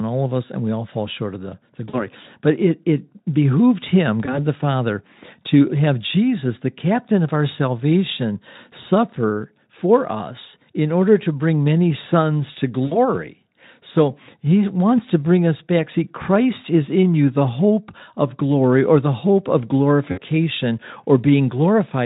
all of us and we all fall short of the, the glory. But it, it behooved him, God the Father, to have Jesus, the captain of our salvation, suffer for us in order to bring many sons to glory. So he wants to bring us back. See, Christ is in you, the hope of glory or the hope of glorification or being glorified